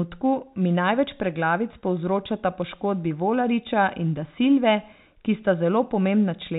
trenutku mi največ preglavic povzročata poškodbi Volariča in Da Silve, ki sta zelo pomembna